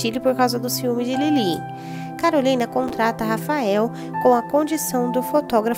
por causa do ciúme de Lili. Carolina contrata Rafael com a condição do fotógrafo